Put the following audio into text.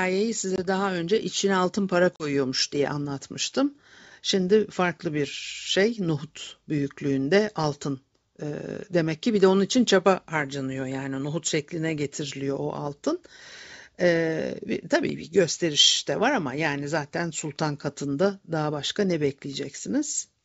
hikayeyi size daha önce içine altın para koyuyormuş diye anlatmıştım. Şimdi farklı bir şey nohut büyüklüğünde altın e, demek ki bir de onun için çaba harcanıyor yani nohut şekline getiriliyor o altın. Ee, tabii bir gösteriş de var ama yani zaten sultan katında daha başka ne bekleyeceksiniz?